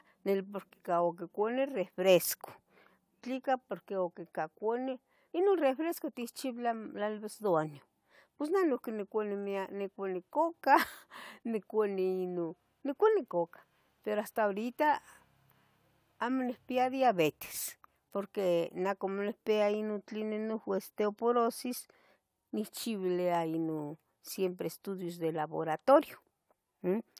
del porque ic uquicau oni refresco, tleca porque iquica coni inon regresco techchiuilia lal vez duaño pos neh noiuqui nicuni miac nicuni cuca nicuni inon nicuni cuca, pero hasta horita amo nicpia diabetis porque nah nicpia inon tlenoh inhu ostepososis nechchinilia inon siempre estudios de laboratorio umm